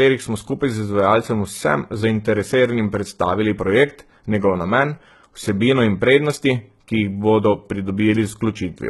katerih smo skupaj z izvajalcem vsem zainteresiranim predstavili projekt, njegov namen, vsebino in prednosti, ki jih bodo pridobili z vključitvijo.